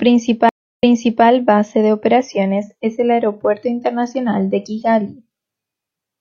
principal base de operaciones es el Aeropuerto Internacional de Kigali.